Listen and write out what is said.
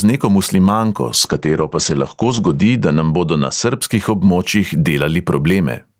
z neko muslimanko, s katero pa se lahko zgodi, da nam bodo na srbskih območjih delali probleme.